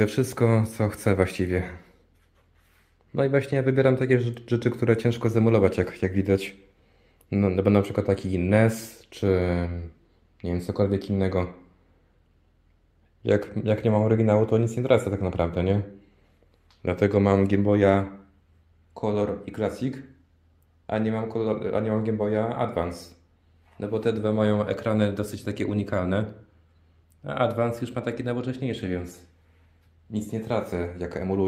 we wszystko, co chcę właściwie. No i właśnie ja wybieram takie rzeczy, które ciężko zemulować, jak, jak widać no, będą na przykład taki NES, czy nie wiem, cokolwiek innego. Jak, jak nie mam oryginału, to nic nie tracę tak naprawdę, nie? Dlatego mam Game Boya Color i Classic, a nie mam, a nie mam Game Boya Advance. No bo te dwa mają ekrany dosyć takie unikalne. A Advance już ma taki nowocześniejszy, więc nic nie tracę, jak emuluję